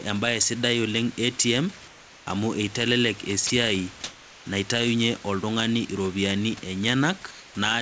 embae sidai oleng ATM amu itelelek esiai naitayunyie oltungani iropiyiani enyenak